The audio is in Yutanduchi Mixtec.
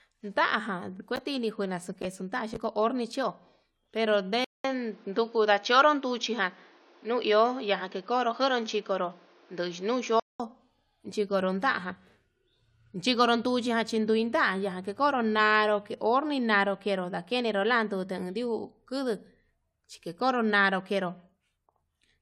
Tajan kuetini kuena xunda'a chiko orni cho'o pero en nduku nachonro nduu, nduchijan nu iho ya'a yandikoro koro chikoru ñuu nuu yondo chikoro naján chikoron nduya chin, nduintaya kinkoro ya'á yanro onri naró kero ndakenero ndán ndute, endiu kuduu chike koro nanro ke'e nró